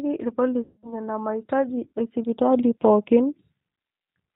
irpolisi nena maitaji esipitali pooki.